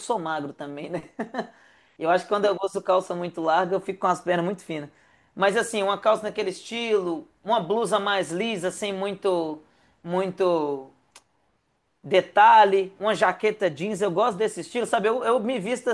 sou magro também, né? Eu acho que quando eu uso calça muito larga, eu fico com as pernas muito finas. Mas assim, uma calça naquele estilo, uma blusa mais lisa, sem muito, muito detalhe, uma jaqueta jeans, eu gosto desse estilo, sabe? Eu, eu me visto